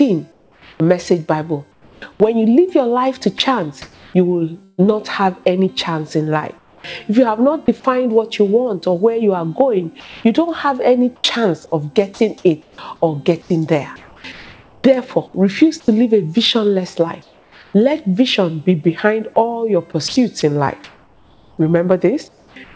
the Message Bible. When you live your life to chance, you will not have any chance in life. If you have not defined what you want or where you are going, you don't have any chance of getting it or getting there. Therefore, refuse to live a visionless life. Let vision be behind all your pursuits in life. Remember this?